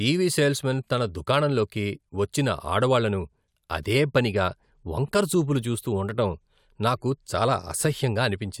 TV salesman తన దుకాణంలోకి వచ్చిన ఆడవాళ్ళను అదేపనిగా వంకరచూపులు చూస్తూ ఉండటం నాకు చాలా అసహ్యంగా అనిపించింది.